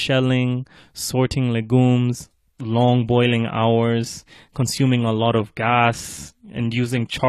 shelling, sorting legumes, long boiling hours, consuming a lot of gas, and using